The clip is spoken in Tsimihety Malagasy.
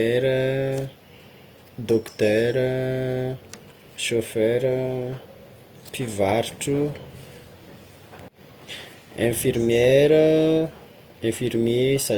secretaire, docteura, chauffeur, mpivarotro, infirmiera, infirmier, sage